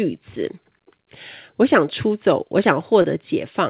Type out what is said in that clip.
句子。我想出走，我想获得解放。